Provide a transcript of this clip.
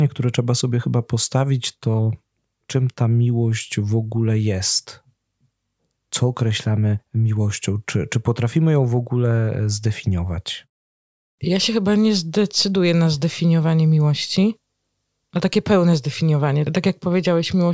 które trzeba sobie chyba postawić, to czym ta miłość w ogóle jest? Co określamy miłością? Czy, czy potrafimy ją w ogóle e, zdefiniować? Ja się chyba nie zdecyduję na zdefiniowanie miłości, na takie pełne zdefiniowanie. Tak jak powiedziałeś, miłość